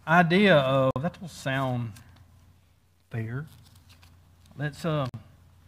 idea of, that will sound fair. Let's uh,